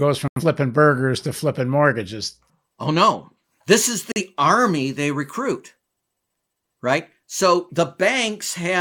goes from flipping burgers to flipping mortgages. Oh no. This is the army they recruit. Right? So the banks